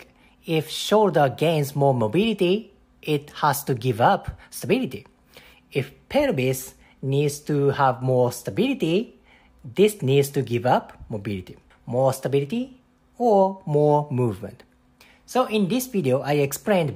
If shoulder gains more mobility, it has to give up stability. If pelvis needs to have more stability, this needs to give up mobility. More stability or more movement. So in this video, I explained